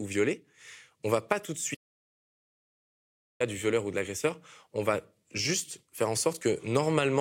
ou violée, on va pas tout de suite cas du violeur ou de l'agresseur. On va juste faire en sorte que normalement,